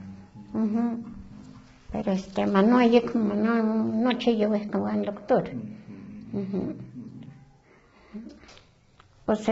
pero manon ayekmo manon nochi yowih kan doctor, pos